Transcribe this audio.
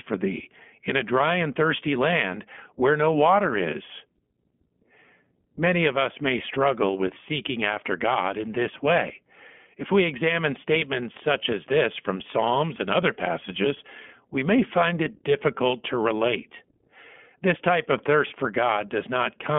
for thee in a dry and thirsty land where no water is. Many of us may struggle with seeking after God in this way. If we examine statements such as this from Psalms and other passages, we may find it difficult to relate. This type of thirst for God does not come